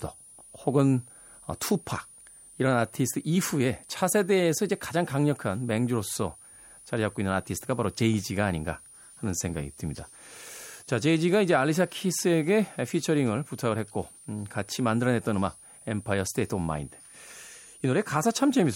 혹은 어, 투팍 이런 아티스트 이후에 차세대에서 이제 가장 강력한 맹주로서 자리 잡고 있는 아티스트가 바로 제이지가 아닌가 하는 생각이 듭니다. 자, 제이지가 이제 알리샤 키스에게 피처링을 부탁을 했고 음, 같이 만들어냈던 음악 엠파이어 스테이트 오브 마인드. 이 노래 가사 참